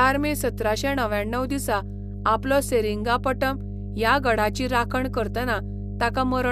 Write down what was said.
चार मे सतराशें णव्याण्णव दिसा आपलो सेरिंगापटम ह्या गढाची राखण करतना ताका मरण